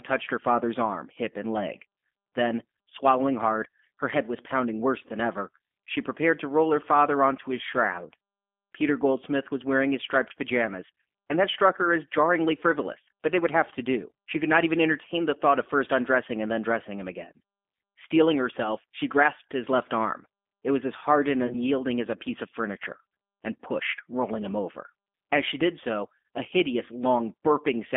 touched her father's arm, hip, and leg. Then, swallowing hard, her head was pounding worse than ever, she prepared to roll her father onto his shroud. Peter Goldsmith was wearing his striped pajamas, and that struck her as jarringly frivolous, but they would have to do. She could not even entertain the thought of first undressing and then dressing him again. Steeling herself, she grasped his left arm. It was as hard and unyielding as a piece of furniture, and pushed, rolling him over. As she did so, a hideous, long, burping